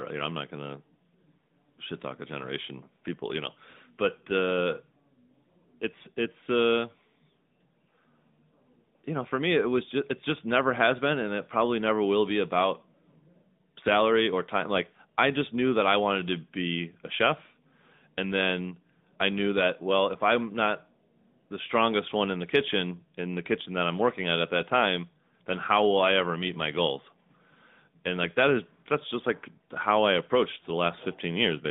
You know, I'm not gonna shit talk a generation people. You know, but uh, it's it's. Uh, you know, for me, it was just, it's just never has been, and it probably never will be about salary or time. Like, I just knew that I wanted to be a chef and then I knew that well, if I'm not the strongest one in the kitchen in the kitchen that I'm working at at that time, then how will I ever meet my goals? And like that is that's just like how I approached the last 15 years